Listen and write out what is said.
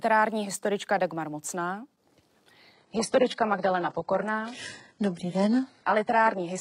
literární historička Dagmar Mocná, historička Magdalena Pokorná. Dobrý den. A literární